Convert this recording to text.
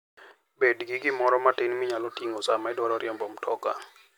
Bed gi gimoro matin minyalo ting'o sama idwaro riembo mtoka.